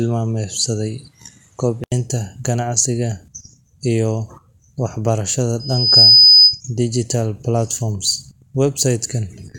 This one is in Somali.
bartilmameysaday kobcinta kanacsika iyo waxbarashada danka digtalplatform websaytgan